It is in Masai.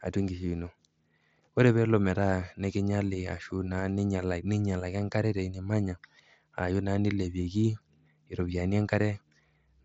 atua enkishui ino. Ore peelo metaa nikinyali ashu neinyalaki enkare tewei nimany, aaku naa neilepieki iropiani enkare,